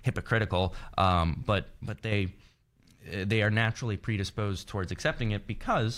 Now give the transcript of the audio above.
hypocritical. Um, but but they they are naturally predisposed towards accepting it because